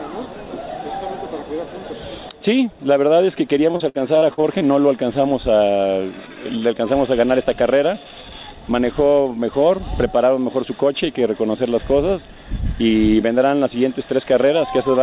Sí, la verdad es que queríamos alcanzar a Jorge, no lo alcanzamos a, le alcanzamos a ganar esta carrera. Manejó mejor, prepararon mejor su coche, hay que reconocer las cosas. Y vendrán las siguientes tres carreras, que esas van